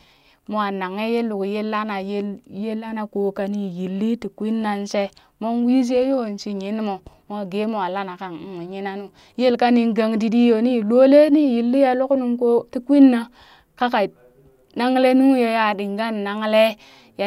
mwa nanghe ye luk ye lana, yee lana koo kanii yilli ti kwinna shee mon wi sheen yoo shii nyinmoo, mwa gee mwa lana kang ung nyina yel ka nin gang diɗi yoo, nii loolee li yilli ya luk nunkoo tii kwin na kaka nangle nung ya, ya ɗigan nanlee